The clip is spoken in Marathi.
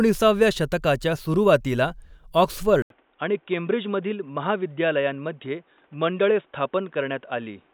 एकोणिसाव्या शतकाच्या सुरुवातीला ऑक्सफर्ड आणि केंब्रिजमधील महाविद्यालयांमध्ये मंडळे स्थापन करण्यात आली.